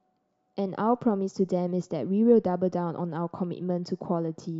and our promise to them is that we will double down on our commitment to quality